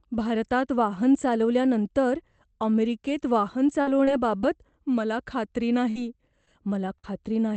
भारतात वाहन चालवल्यानंतर अमेरिकेत वाहन चालवण्याबाबत मला खात्री नाही. मला खात्री